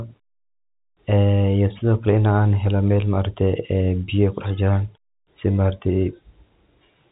ee iyo sidokale in aan helo mel biya kudax jiran si ma aragte